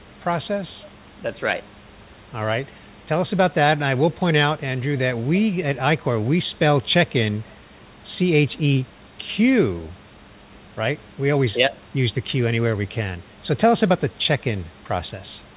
process. That's right. All right. Tell us about that. And I will point out, Andrew, that we at iQor, we spell check in C H E Q, right? We always yep. use the Q anywhere we can. So tell us about the check in process.